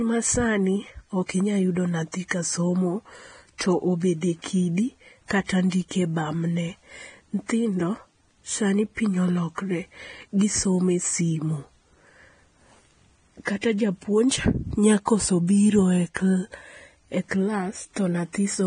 ma saa ni ok inya yudo nathi ka somo to obet e kidi kata ndiko e bamne. Nyithindo sani piny olokre gi somo e simo kata japuonj nya koso biro e klas e klas to nyathi